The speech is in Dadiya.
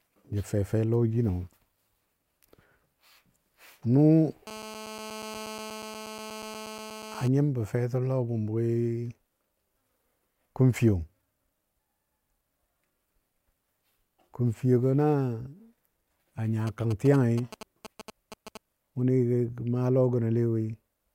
jə fefe lɔjino nʊ a nyimbɔ fetəm lɔ a bʊmi kumfiyo, kumfiyogɔ na nya kantiyangi wʊni ga maa lɔ gənole woi,